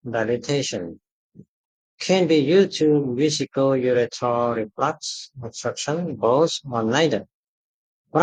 dilatation, can be used to vesical urethral reflux obstruction, both or neither.